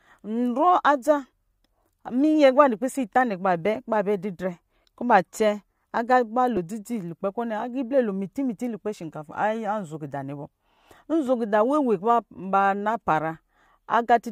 nrɔ adza nɛ minyɛ kɔ ba pisɛ ita nɛ kɔ ba bɛ didrɛ ko ba cɛ aga kɔ ba lo dzi dzi lukpɛ kɔ nɛ aga iblɛ lo miti miti lukpɛ shinkafa anzo gida nebɔ nzo gida wewe kɔ bana para aga